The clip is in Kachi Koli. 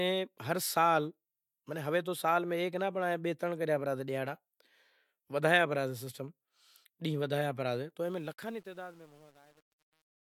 مالی کن کام کرے سے تو کام کرتا کرتا وشوامنتر کھیل کرے سے اینے نانگ ڈنئیں زائیسے زارے نانگ ڈانگی زائے تو مالہی ایئے ناں تڑپتو